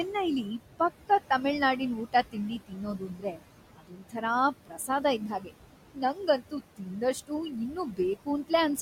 ಚೈನ್ನೈಲಿ ಪಕ್ಕಾ ತಮಿಳ್ನಾಡಿನ್ ಊಟ-ತಿಂಡಿ ತಿನ್ನೋದೂಂದ್ರೆ ಅದೊಂಥರ ಪ್ರಸಾದ ಇದ್ಹಾಗೆ, ನಂಗಂತೂ ತಿಂದಷ್ಟೂ ಇನ್ನೂ ಬೇಕೂಂತ್ಲೇ